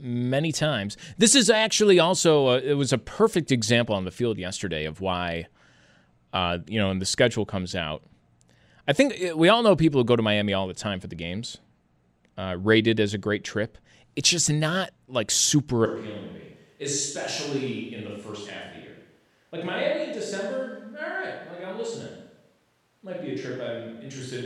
many times. This is actually also a, uh, it was a perfect example on the field yesterday of why, uh, you know, and the schedule comes out. I think uh, we all know people who go to Miami all the time for the games. Uh, rated as a great trip. It's just not like super appealing to me, especially in the first half of the year. Like Miami in December, all right. Like I'm listening. Might be a trip I'm interested